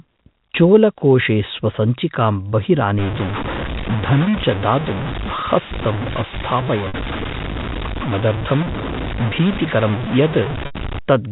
चोलकोषे स्वसञ्चिकां बहिरानेतुं धनं च दातुं हस्तम् अस्थापयन्। मदर्थं भीतिकरं यत् तत्